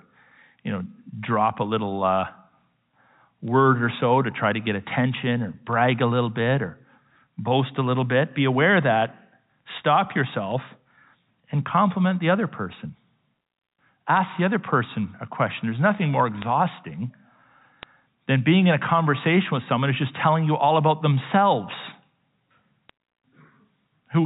you know, drop a little uh, word or so to try to get attention or brag a little bit or boast a little bit. Be aware of that. Stop yourself and compliment the other person. Ask the other person a question. There's nothing more exhausting than being in a conversation with someone who's just telling you all about themselves who,